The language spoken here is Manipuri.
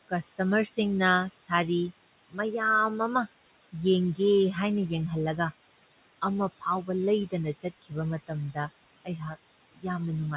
ꯀꯁꯇꯃꯔꯁꯤꯡꯅ ꯁꯥꯔꯤ ꯃꯌꯥꯝ ꯑꯃ ꯌꯦꯡꯒꯦ ꯍꯥꯏꯅ ꯌꯦꯡꯍꯜꯂꯒ ꯑꯃ ꯐꯥꯎꯕ ꯂꯩꯗꯅ ꯆꯠꯈꯤꯕ ꯃꯇꯝꯗ ꯑꯩꯍꯥꯛ ꯌꯥꯝꯅ